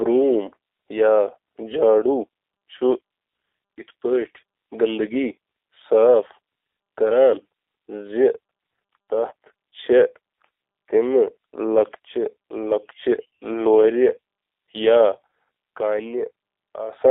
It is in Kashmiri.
جھاڑو ,یتھ جھاڑو سٹک تہٕ ونان چِھ, چُھ صفائی ہنٛد اکھ اوزار یتھ منٛز عام طور پٲنٹھ سخت ریشہٕ ,اکثر پلاسٹک، مس، یا مکئی ہنٛد